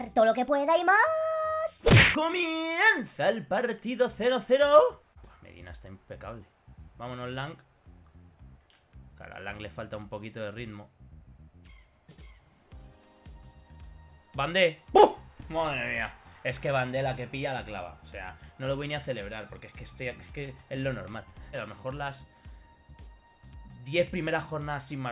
todo lo que pueda y más. Comienza el partido 0-0. Medina está impecable. Vámonos Lang. Claro, a Lang le falta un poquito de ritmo. Bandé. Madre mía. Es que Bandé la que pilla la clava. O sea, no lo voy ni a celebrar porque es que, este, es, que es lo normal. A lo mejor las 10 primeras jornadas sin